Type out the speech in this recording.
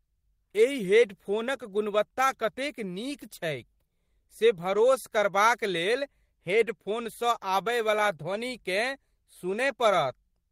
एहि हेडफोनक गुणवत्ता कतेक नीक छैक से भरोस करबाक लेल हेडफोनसँ आबयवला ध्वनिकेँ सुनय पड़त।